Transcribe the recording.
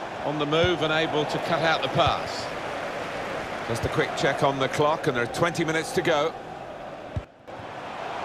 On the move and able to cut out the pass. Just a quick check on the clock, and there are 20 minutes to go.